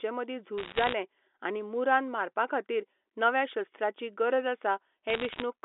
हांचेमदीं झूज जालें आनी मुरान मारपाखातीर नव्या शस्त्राची गरज आसा हें विष्णूक